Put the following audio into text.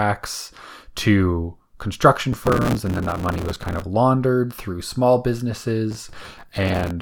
contracts to construction firms and then that money was kind of laundered through small businesses and